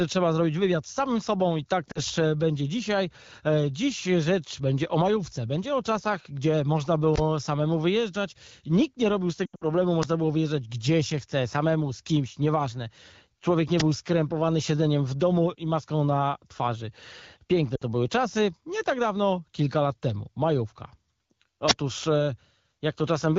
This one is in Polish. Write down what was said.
że trzeba zrobić wywiad z samym sobą i tak też e, będzie dzisiaj. E, dziś rzecz będzie o majówce. Będzie o czasach, gdzie można było samemu wyjeżdżać. Nikt nie robił z tego problemu, można było wyjeżdżać gdzie się chce, samemu, z kimś, nieważne człowiek nie był skrępowany siedzeniem w domu i maską na twarzy. Piękne to były czasy, nie tak dawno, kilka lat temu. Majówka. Otóż, e, jak to czasem